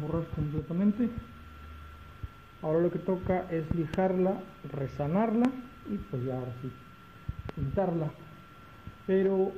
forrar completamente ahora lo que toca es lijarla resanarla y pues ya ahora sí pintarla pero